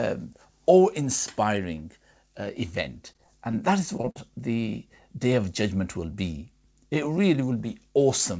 uh, awe-inspiring event and that is what the Day of Judgment will be. It really will be awesome